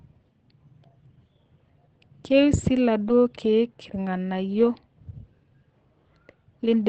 keyieu sii iladuoo keek irnganayio. lidim